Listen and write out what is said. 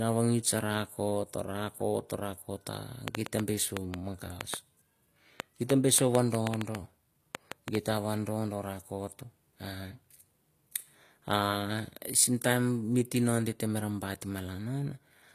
vinagaits rakot rakot rakot a geit te be so mogos, geit te be so vodondo, geit ta vadondo rakot a hah sim taim mi tino an te te me ra bait malan an,